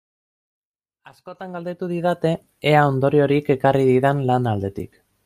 Askotan galdetu didate ea ondoriorik ekarri didan lan aldetik.